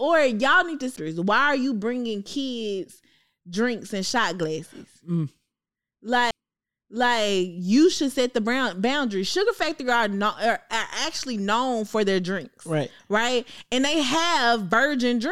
or y'all need to set boundaries. Why are you bringing kids drinks and shot glasses? Mm. Like you should set the brown boundaries. Sugar Factory are not are, are actually known for their drinks, right? Right, and they have virgin